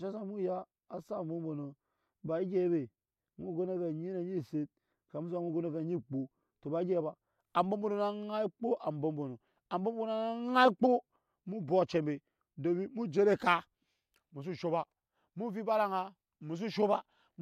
mu ya asak ambɔ mbono ba egei musu an karar mu go na avɛ emi kpo to ba egei ba ambɔ mbɔnɔ wa nai akpo ambɔ mbɔnɔ ambɔmbono a dai a kpo nu obk acɛ mbo vii ba ede anga musu sha bamu